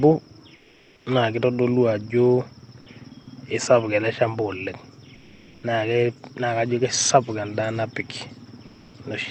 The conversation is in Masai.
naa kitodolu ajo keisapuk ele chamba oleng. Naa kei , naa keisapuk en`daa napiki enoshi